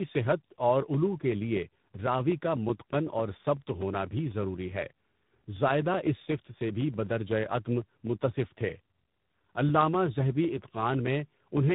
صحت اور علو کے لیے راوی کا مُتْقَن اورثَبت ہونا بھی ضروری ہے۔ زائدہ اس صفت سے بھی بدرجۂ اتم متصف تھے۔ علامہ ذہبی اِتقان میں انہیں